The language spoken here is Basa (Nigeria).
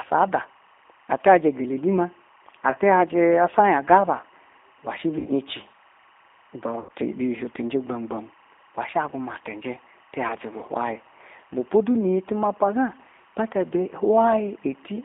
asada tiyaji ngele zhima, tiyaji seyagaba ibwe shi biyeci biti bi uhwin ɛ cenji gbamu gbomu ibwa shi aguma cenji ti yaji bu hwaye iti